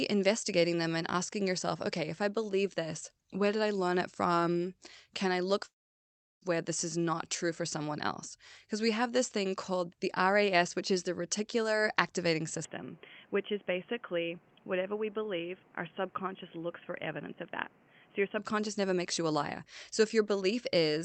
investigating them and asking yourself, okay, if I believe this, where did I learn it from? Can I look where this is not true for someone else? Because we have this thing called the RAS, which is the reticular activating system, which is basically whatever we believe, our subconscious looks for evidence of that. So your subconscious never makes you a liar. So if your belief is